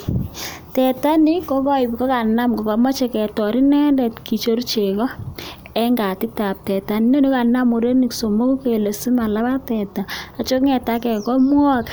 teta ni kokanam, kakimachei ketor inendet kicher chego eng katitab teta, inoni kanam murenik somoku kele simalapat teta, atyo konget ake komwok